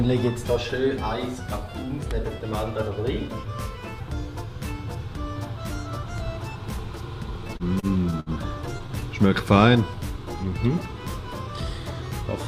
lege ich jetzt hier schön eins Kapunz neben dem anderen rein. Mmh. Schmeckt fein. Mhm auf